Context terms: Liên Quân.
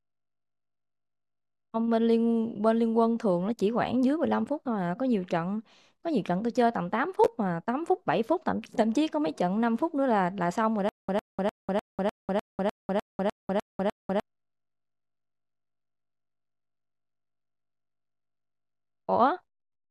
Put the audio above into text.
Không bên liên bên liên quân thường nó chỉ khoảng dưới 15 phút thôi à. Có nhiều trận có nhiều trận tôi chơi tầm 8 phút mà 8 phút 7 phút thậm thậm chí có mấy trận 5 phút nữa là là xong rồi đó. Ủa?